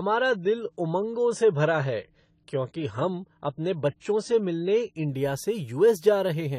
हमारा दिल उमंगों से भरा है क्योंकि हम अपने बच्चों से मिलने इंडिया से यू.एस. जा रहे हैं।